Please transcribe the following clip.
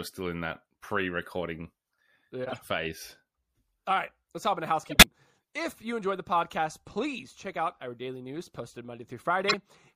still in that pre-recording yeah. phase. All right, let's hop into housekeeping. If you enjoyed the podcast, please check out our daily news posted Monday through Friday